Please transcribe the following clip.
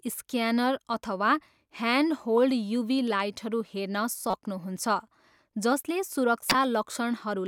scanner अथवा hand hold UV लाइटहरू हेर्न सक्नुहुन्छ जसले सुरक्षा लक्षणहरूलाई